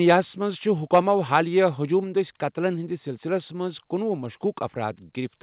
کیٖنِیاہس منٛز چھِ حُکامو حالَٕیہ ہجوٗم دسہِ قتلن ہندِ سسِلسِلس منزکنُۄہُ مشكوُك افراد گِرِفتار